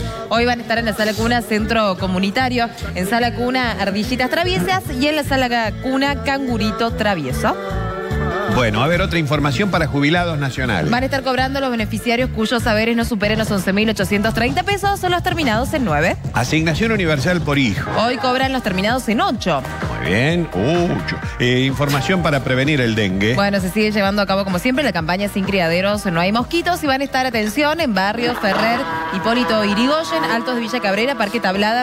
Hoy van a estar en la Sala Cuna Centro Comunitario, en Sala Cuna Ardillitas Traviesas y en la Sala Cuna Cangurito Travieso. Bueno, a ver, otra información para jubilados nacionales. Van a estar cobrando los beneficiarios cuyos saberes no superen los 11.830 pesos son los terminados en 9. Asignación universal por hijo. Hoy cobran los terminados en 8 bien. Mucho. Eh, información para prevenir el dengue. Bueno, se sigue llevando a cabo como siempre la campaña sin criaderos, no hay mosquitos y van a estar atención en Barrio Ferrer, Hipólito Irigoyen, Altos de Villa Cabrera, Parque Tablada,